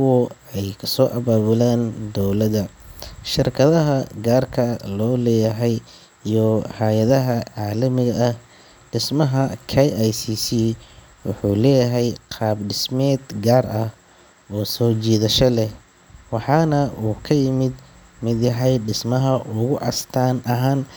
kuwa ay soo abaabulaan dowladda, shirkadaha gaarka loo leeyahay iyo hay’adaha caalamiga ah. Dhismaha KICC wuxuu leeyahay qaab dhismeed gaar ah oo soo jiidasho leh, waxaana uu ka mid yahay dhismayaasha ugu astaan ahaan